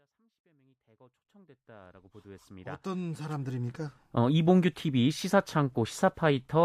30여 명이 대거 초청됐다라고 보도했습니다. 어떤 사람들입니까? 어, 이봉규 TV, 시사창고, 시사파이터,